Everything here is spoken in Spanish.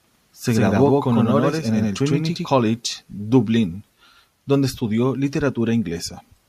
Se graduó con honores en el Trinity College Dublin, donde estudió Literatura Inglesa.